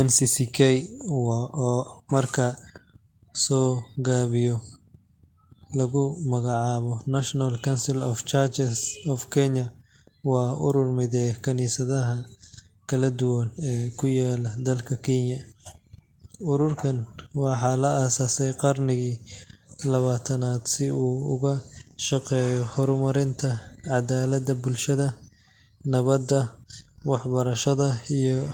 NCCK oo marka la soo gaabiyo lagu magacaabo National Council of Churches of Kenya, waa urur mideeya kaniisadaha kala duwan ee ku yaal dalka Kenya. Ururkan waxaa la aasaasay qarnigii labaatanaad si uu uga shaqeeyo horumarinta cadaaladda bulshada, nabadda, waxbarashada iyo